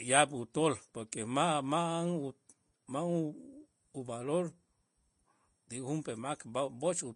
yaab' utool porque ma' ma'an u ma' u- uvalor ti junp'ee mak b'a- b'ox